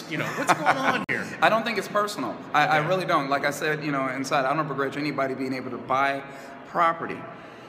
you know, what's going on here? I don't think it's personal. I, okay. I really don't. Like I said, you know, inside, I don't begrudge anybody being able to buy property.